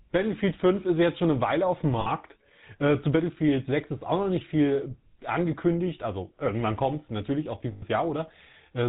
Battlefield 5 ist jetzt schon eine Weile auf dem Markt. Äh, zu Battlefield 6 ist auch noch nicht viel angekündigt. Also irgendwann kommt's natürlich auch dieses Jahr, oder? Äh,